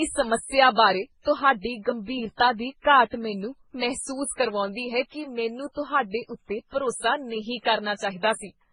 ਸਮੱਸਿਆ ਬਾਰੇ ਤੁਹਾਡੀ ਗੰਭੀਰਤਾ ਦੀ ਘਾਟ ਮੈਨੂੰ ਮਹਿਸੂਸ ਕਰਵਾਉਂਦੀ ਹੈ ਕੀ ਮੈਨੂੰ ਤੁਹਾਡੇ ਉੱਤੇ ਭਰੋਸਾ ਨਹੀਂ ਕਰਨਾ ਚਾਹੀਦਾ ਸੀ।